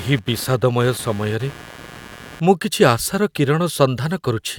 ଏହି ବିଷାଦମୟ ସମୟରେ ମୁଁ କିଛି ଆଶାର କିରଣ ସନ୍ଧାନ କରୁଛି।